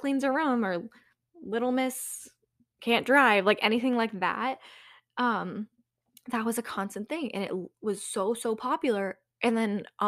cleans her room or Little Miss can't drive, like anything like that. Um, that was a constant thing and it was so, so popular. And then all